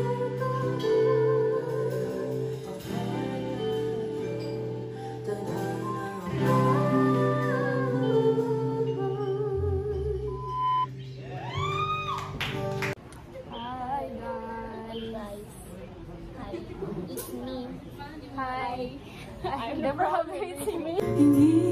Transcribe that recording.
it's me. Hi. I'm the problem, it's me. Iniisip